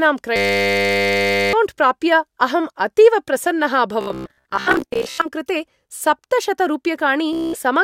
discount प्राप्य अहं अतीव प्रसन्नः अभवम्, अहं तेषां कृते सप्तशतरूप्यकाणि